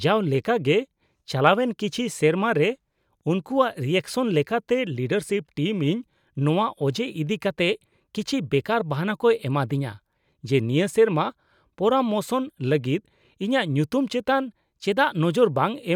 ᱡᱟᱣ ᱞᱮᱠᱟᱜᱮ ᱪᱟᱞᱟᱣᱮᱱ ᱠᱤᱪᱷᱤ ᱥᱮᱨᱢᱟ ᱨᱮ ᱩᱱᱠᱩᱣᱟᱜ ᱨᱤᱭᱟᱠᱥᱚᱱ ᱞᱮᱠᱟᱛᱮ, ᱞᱤᱰᱟᱨᱥᱤᱯ ᱴᱤᱢ ᱤᱧ ᱱᱚᱣᱟ ᱚᱡᱮ ᱤᱫᱤ ᱠᱟᱛᱮᱜ ᱠᱤᱪᱷᱤ ᱵᱮᱠᱟᱨ ᱵᱟᱦᱟᱱᱟ ᱠᱚ ᱮᱢᱟᱫᱤᱧᱟᱹ ᱡᱮ ᱱᱤᱭᱟᱹ ᱥᱮᱨᱢᱟ ᱯᱚᱨᱟᱢᱚᱥᱚᱱ ᱞᱟᱹᱜᱤᱫ ᱤᱧᱟᱹᱜ ᱧᱩᱛᱩᱢ ᱪᱮᱛᱟᱱ ᱮᱪᱰᱟᱜ ᱱᱚᱡᱚᱨ ᱵᱟᱝ ᱮᱢ